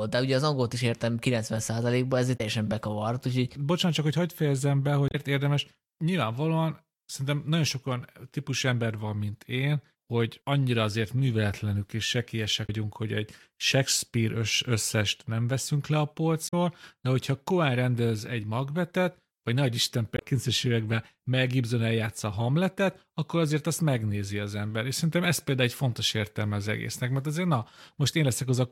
de ugye az angolt is értem 90%-ba, ezért teljesen bekavart. Úgyhogy... Bocsánat, csak hogy hagyd fejezzem be, hogy, miért érdemes. Nyilvánvalóan szerintem nagyon sokan típus ember van, mint én, hogy annyira azért műveletlenük és sekélyesek vagyunk, hogy egy shakespeare összest nem veszünk le a polcról, de hogyha Cohen rendez egy magbetet, vagy nagy Isten 90-es években Mel Gibson eljátsza a Hamletet, akkor azért azt megnézi az ember. És szerintem ez például egy fontos értelme az egésznek, mert azért na, most én leszek az a